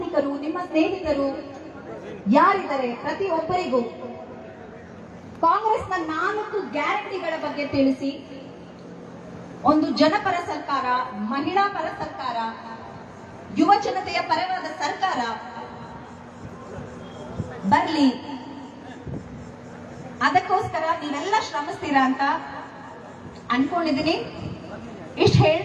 ಸಂಬಂಧಿಕರು ನಿಮ್ಮ ಸ್ನೇಹಿತರು ಯಾರಿದ್ದಾರೆ ಪ್ರತಿಯೊಬ್ಬರಿಗೂ ಕಾಂಗ್ರೆಸ್ನ ನಾಲ್ಕು ಗ್ಯಾರಂಟಿಗಳ ಬಗ್ಗೆ ತಿಳಿಸಿ ಒಂದು ಜನಪರ ಸರ್ಕಾರ ಮಹಿಳಾ ಪರ ಸರ್ಕಾರ ಯುವ ಜನತೆಯ ಪರವಾದ ಸರ್ಕಾರ ಬರ್ಲಿ ಅದಕ್ಕೋಸ್ಕರ ನೀವೆಲ್ಲ ಶ್ರಮಿಸ್ತೀರಾ ಅಂತ ಅನ್ಕೊಂಡಿದ್ದೀನಿ ಇಷ್ಟು ಹೇಳ್ತಾ